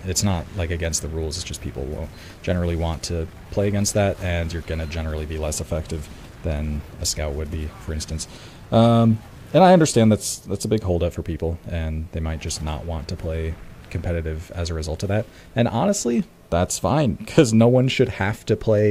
It's not like against the rules. It's just people will generally want to play against that and you're going to generally be less effective than a scout would be, for instance. Um, and I understand that's that's a big holdup for people and they might just not want to play competitive as a result of that. And honestly, that's fine because no one should have to play